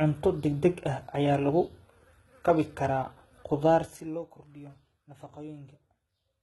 Cunto degdeg ah ayaa lagu kabi karaa khudaar si loo kordhiyo nafaqooyinka.